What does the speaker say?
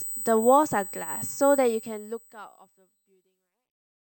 the walls are glass so that you can look out of the building right